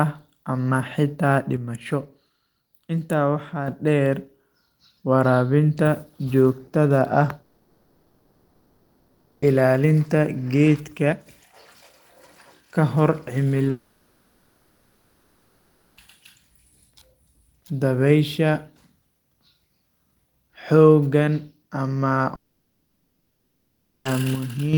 ah ama xita dimasho, inta waxaa deer warabinta jogtadha ah ilalinta geedka kahor cimilaadha dawesha xogan ama muhiim